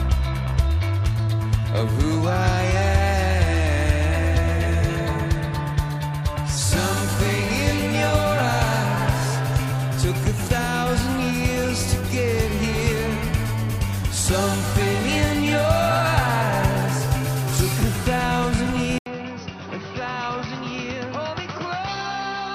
of who I am.